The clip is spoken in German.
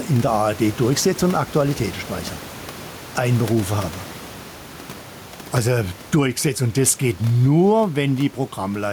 in der ARD durchsetzen und Aktualitätsspeicher einberufen habe. Also durchsetzt und das geht nur, wenn die Programmleute